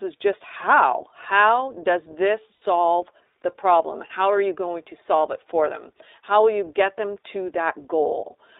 is just how. How does this solve the problem? How are you going to solve it for them? How will you get them to that goal?